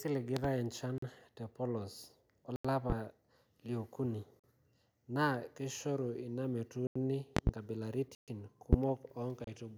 Eisiligitai enchan te polos olapa lie okuni naa keishoru ina metuuni nkabilaritin kumok oo nkaitubulu.